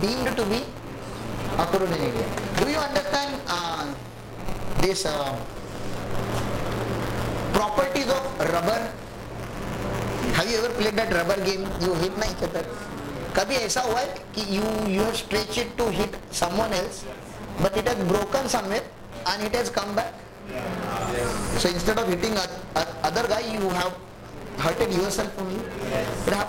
deemed to be occurred in India. Do you understand uh, this uh, properties of rubber? Have you ever played that rubber game? You hit na each other. कभी ऐसा हुआ है कि you you have stretch it to but it has broken somewhere and it has come back. Has come back so instead of hitting other guy, you have hurted yourself only it